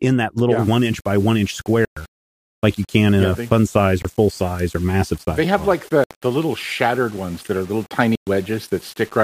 in that little yeah. one inch by one inch square like you can in yeah, a they, fun size or full size or massive size. They have bar. like the the little shattered ones that are little tiny wedges that stick right